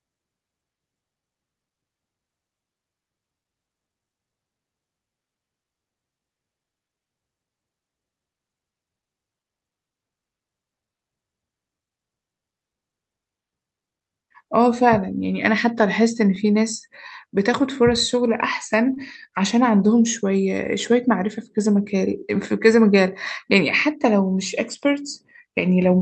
اه فعلا يعني انا حتى لاحظت ان في ناس بتاخد فرص شغل احسن عشان عندهم شوية شوية معرفة في كذا مجال في كذا مجال يعني حتى لو مش experts يعني لو